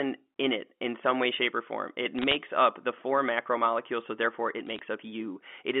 in it in some way, shape, or form. It makes up the four macromolecules, so therefore it makes up you. It